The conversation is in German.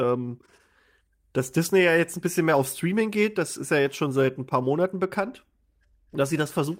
ähm, dass Disney ja jetzt ein bisschen mehr auf Streaming geht, das ist ja jetzt schon seit ein paar Monaten bekannt. Dass sie das versuchen